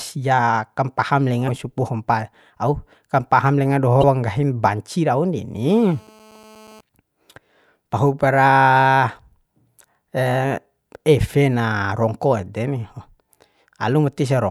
sia kampaham lenga supu hompa auk kampaham lenga doho nggahim banci raun deni pahupara efe na rongko ede ni alum watisa